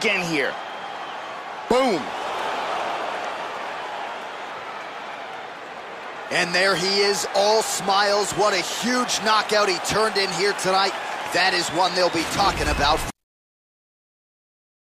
again here. Boom. And there he is, all smiles. What a huge knockout he turned in here tonight. That is one they'll be talking about.